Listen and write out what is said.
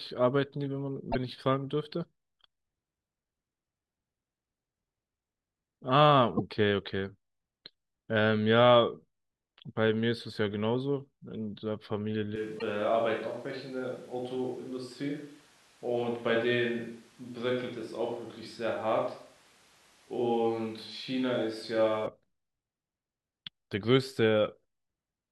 arbeiten die, wenn man, wenn ich fragen dürfte? Ah, okay, okay. Ähm, ja, bei mir ist es ja genauso. In der Familie leben, äh, arbeiten auch welche in der Autoindustrie. Und bei denen bröckelt es auch wirklich sehr hart. Und China ist ja der größte